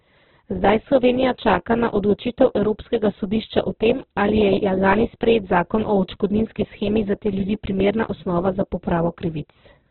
Zdaj Slovenija čaka na odločitev evropskega sodišča o tem, ali je lani sprejet zakon o odškodninski shemi za te ljudi primerna osnova za popravo krivic.